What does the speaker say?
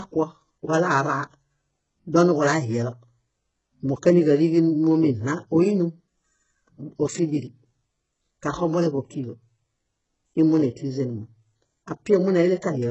kakuo, wala oraa, doniġula ehielo, moo kóniġaliġenimomi nna: óinu ófidili, kaxomboleġo ókiilo. Íi móo nétilizenimo. Api ómaeleṗ kahielo,